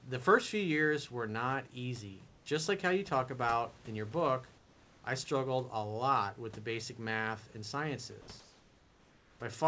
The first few years were not easy. Just like how you talk about in your book, I struggled a lot with the basic math and sciences. By